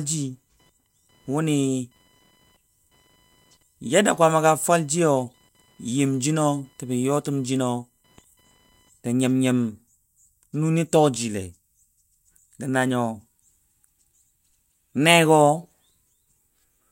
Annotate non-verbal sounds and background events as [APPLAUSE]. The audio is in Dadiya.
twaLji, wuni yadda kwaama ga fwaL jiyo Yəm jino təbə yɔm təm jino tə nyəm nyəm nʊni tɔji lei, Gə nanyo, n [HESITATION] gɔ